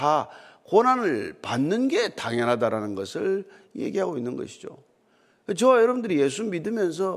다 고난을 받는 게 당연하다라는 것을 얘기하고 있는 것이죠. 저와 여러분들이 예수 믿으면서